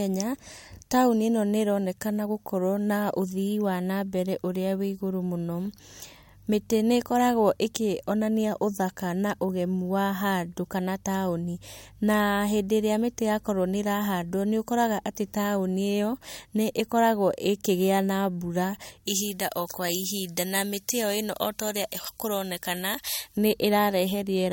Kenya, taũni ĩ no nĩĩronekana gũkorwo na ũthii wa na mbere ũrĩa wĩ igũrũ mũno. Mĩtĩ nĩ ĩkoragwo ĩkĩonania ũthaka na ũgemu wahandũ kana taũni. Na hĩndĩ ĩrĩa mĩtĩ ya korwo nĩ ĩrahandwo nĩ ũkoraga atĩ taũni ĩyo nĩ ĩkoragwo ĩkĩgĩa na mbũra ihinda o kwa ihinda na mĩtĩ ĩ no otaũrĩa kũronekana nĩĩrarehe rĩera